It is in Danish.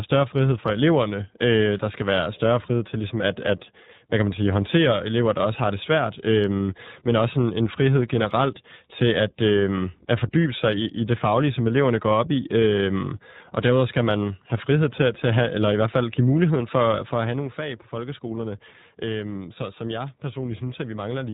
større frihed for eleverne. Øh, der skal være større frihed til ligesom at... at hvad kan man sige, håndtere elever, der også har det svært, øh, men også en, en frihed generelt til at, øh, at fordybe sig i, i det faglige, som eleverne går op i. Øh, og derudover skal man have frihed til, til at have, eller i hvert fald give muligheden for, for at have nogle fag på folkeskolerne, øh, så, som jeg personligt synes, at vi mangler lige